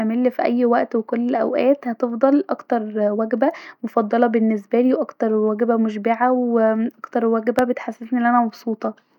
بالبشاميل في اي وقت وفي كل الأوقات هتفضل وجبه مفضله بالنسبالي واكتر وجبه مشبعه واكتر وجبه بتحسسني أن انا مبسوطة